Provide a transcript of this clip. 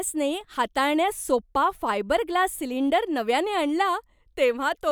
गॅसने हाताळण्यास सोपा फायबरग्लास सिलिंडर नव्याने आणला तेव्हा तो